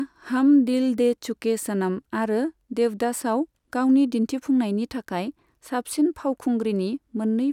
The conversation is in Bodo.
हम दिल दे चुके सनम आरो देवदासआव गावनि दिन्थिफुंनायनि थाखाय साबसिन फावखुंग्रिनि मोन्नै